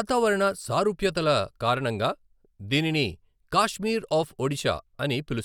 వాతావరణ సారూప్యతల కారణంగా దీనిని 'కాశ్మీర్ ఆఫ్ ఒడిషా' అని